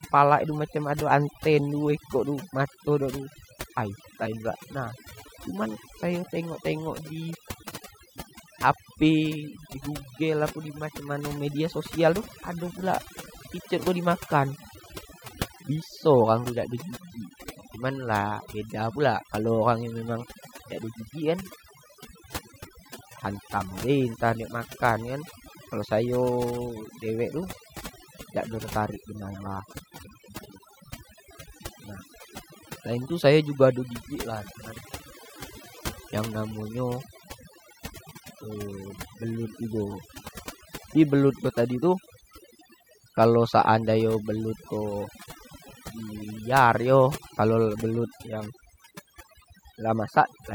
kepalo tu macam ado anten duo ekok mayo dio tu, ai lain pulak nah cuma sayo tengok-tengok di hp di google di macam mano di media social tu ado pula bekicot ko di makan biso orang tu dak ado jijik, cuman lah beda pula kalo orang yang memang jijik kan hantam bae, ntah dio makan kan, kalo sayo dewek tu dak ado tertarik benar lah macam-maca tu, nah selain tu ayo do jijik lah dengan yang namo nyo, belut jugo, tapi belut ko tadi ko kalo seandai nyo belut ko di liar yo, kalo belut yang lah amsak